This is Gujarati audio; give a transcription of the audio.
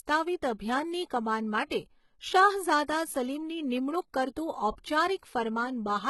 પ્રસ્તાવિત અભિયાનની કમાન માટે શાહઝાદા સલીમની નિમણુંક કરતું ઔપચારિક ફરમાન બહાર